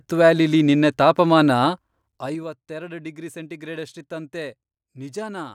Death ವ್ಯಾಲಿಲಿ ನೆನ್ನೆ ತಾಪಮಾನ ಐವತ್ತೆರೆಡ್ ಡಿಗ್ರಿ ಸೆಂಟಿಗ್ರೇಡಷ್ಟಿತ್ತಂತೆ, ನಿಜನಾ?!